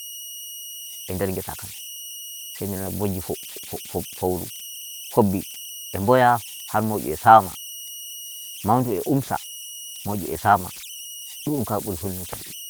e nder ngesa kam, sai mi nana bojji fob- fo- fouru fobbi e mboya harmo'yu e sa'a ma maundu e umsa, mou'yu e sama'a dum kawai buri hulnuki yam.